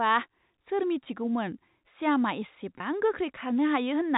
बाह! सोर मिथिगौमोन श्यामआ इसिबां गोख्रै खारनो हायो होनना!